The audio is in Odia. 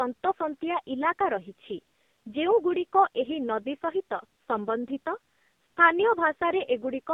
ସନ୍ତସନ୍ତିଆ ଇଲାକା ରହିଛି, ଯେଉଁଗୁଡ଼ିକ ଏହି ନଦୀ ସହିତ ସମ୍ବନ୍ଧିତ, ସ୍ଥାନୀୟ ଭାଷାରେ ଏଗୁଡ଼ିକ